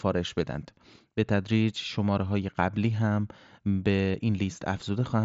سفارش بدند به تدریج شماره های قبلی هم به این لیست افزوده خواهند